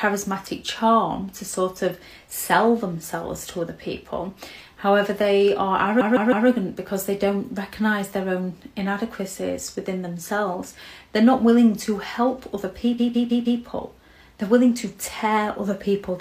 charismatic charm to sort of sell themselves to other people. However, they are arrogant because they don't recognise their own inadequacies within themselves. They're not willing to help other people. They're willing to tear other people